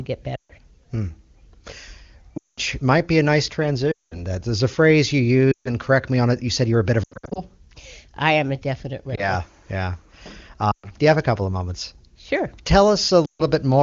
get better. Mm which might be a nice transition. That there's a phrase you use, and correct me on it. You said you're a bit of a rebel. I am a definite rebel. Yeah, yeah. Uh, do you have a couple of moments? Sure. Tell us a little bit more